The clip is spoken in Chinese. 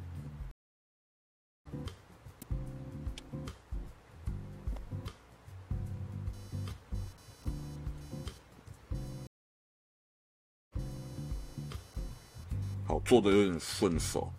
好，做的有点顺手，